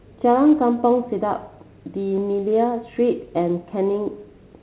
Jalan Kampong Siglap D'Almeida Street and Canning